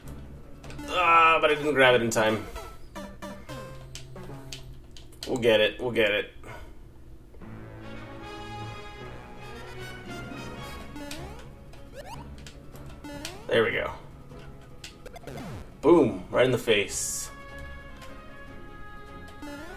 Ah, but I didn't grab it in time. We'll get it. We'll get it. There we go. Boom, right in the face.